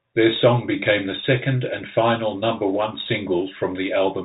The song became their second and final number-one single from the album